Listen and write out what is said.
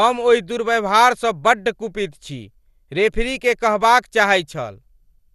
हम ओहि दुर्व्यवहारसँ बड्ड कुपित छी! रेफरीकेँ कहबाक चाहै छल।